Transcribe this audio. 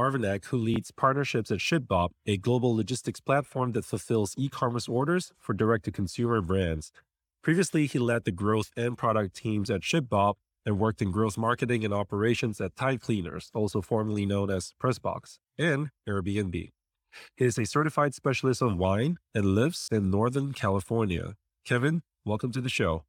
Marvinac, who leads partnerships at ShipBob, a global logistics platform that fulfills e-commerce orders for direct-to-consumer brands. Previously, he led the growth and product teams at ShipBob and worked in growth marketing and operations at Tide Cleaners, also formerly known as Pressbox, and Airbnb. He is a certified specialist on wine and lives in Northern California. Kevin, welcome to the show.